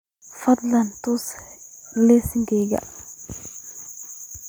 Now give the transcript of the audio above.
fadlan tus liiskayga